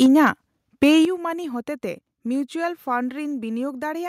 ᱤᱧᱟᱜ ᱯᱮᱤᱭᱩᱢᱟᱹᱱᱤ ᱦᱚᱛᱮᱛᱮ ᱢᱤᱣᱪᱟᱞ ᱯᱷᱟᱱᱰ ᱨᱮᱧ ᱵᱤᱱᱤᱭᱳᱜ ᱫᱟᱲᱤᱭᱟᱜᱼᱟ